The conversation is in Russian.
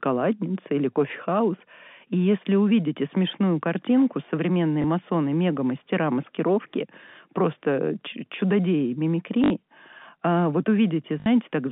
шоколадницы или кофехаус. И если увидите смешную картинку, современные масоны, мега-мастера маскировки, просто чудодеи мимикрии, а, вот увидите, знаете, так